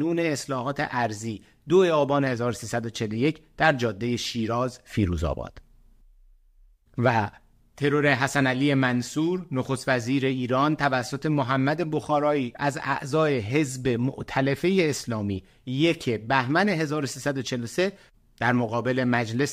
اصلاحات ارزی دو آبان 1341 در جاده شیراز فیروزآباد و ترور حسن علی منصور نخست وزیر ایران توسط محمد بخارایی از اعضای حزب معتلفه اسلامی یک بهمن 1343 در مقابل مجلس